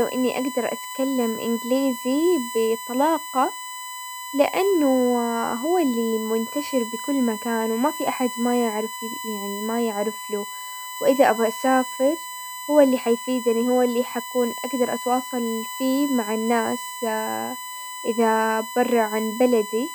اني اقدر اتكلم انجليزي بطلاقة، لانه هو اللي منتشر بكل مكان وما في احد ما يعرف يعني- ما يعرف له واذا ابغى اسافر هو اللي حيفيدني، هو اللي حكون اقدر اتواصل فيه مع الناس اذا برا عن بلدي